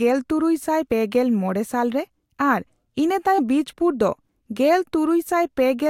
ᱜᱮᱞ ᱛᱩᱨᱩᱭ ᱥᱟᱭ ᱯᱮᱜᱮᱞ ᱢᱚᱲᱮ ᱥᱟᱞ ᱨᱮ ᱟᱨ ᱤᱱᱟᱹᱛᱟᱭᱚᱢ ᱵᱤᱡᱯᱩᱨ ᱫᱚ ᱜᱮᱞᱛᱩᱨᱩᱭ ᱥᱟᱭ ᱯᱮᱜᱮᱞ